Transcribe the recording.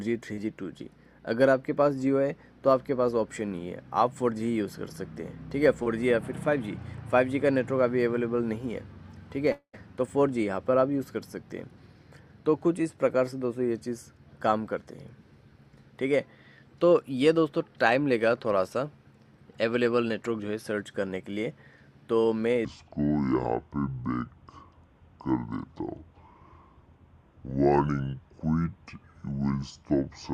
जी three G two G अगर आपके पास जियो है तो आपके पास ऑप्शन नहीं है आप फोर जी ही यूज़ कर सकते हैं ठीक है फोर जी या फिर फाइव जी फाइव जी का नेटवर्क अभी अवेलेबल नहीं है ठीक है तो फोर जी यहाँ पर आप यूज़ कर सकते हैं तो कुछ इस प्रकार से दोस्तों ये चीज़ काम करते हैं ठीक है तो ये दोस्तों टाइम लेगा थोड़ा सा अवेलेबल नेटवर्क जो है सर्च करने के लिए तो मैं इसको यहाँ पर बैक कर देता हूँ warning quit you will stop